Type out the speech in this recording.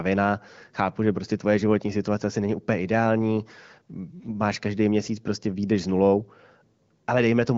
kravina, chápu, že prostě tvoje životní situace asi není úplně ideální, máš každý měsíc, prostě výjdeš s nulou, ale dejme tomu,